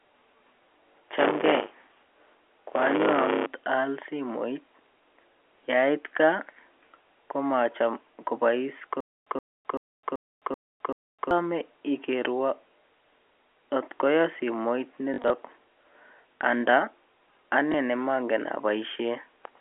Chamgei, kwanyo amuut aal simoit yait gaa komacham kopois kasomee ikeerwo kotko yaa simoit nito andaa anendet ne mongen apoishen.